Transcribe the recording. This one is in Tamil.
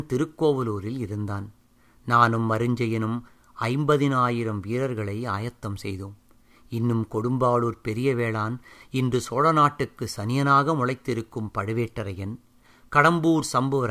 திருக்கோவலூரில் இருந்தான் நானும் மருஞ்செயனும் ஐம்பதினாயிரம் வீரர்களை ஆயத்தம் செய்தோம் இன்னும் கொடும்பாளூர் பெரிய வேளான் இன்று சோழ நாட்டுக்கு சனியனாக முளைத்திருக்கும் பழுவேட்டரையன் கடம்பூர் சம்புவரையன்